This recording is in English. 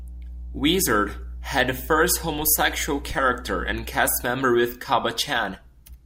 "Wizard" had the first homosexual character and cast member with Kaba-chan.